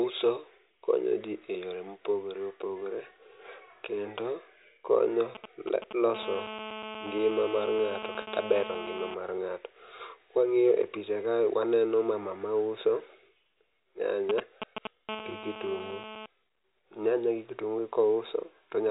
Uso konyo jii eyore mopogore opogore kendo konyo la loso ngima mar ng'ato kata bero ngima mar ng'ato. Kwang'iyo e picha kae waeno mama mauso nyanya gi kitungu. Nyaya gi kitungu gi kouso tonyalo